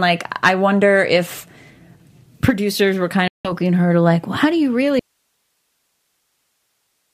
like I wonder if producers were kind poking her to like well how do you really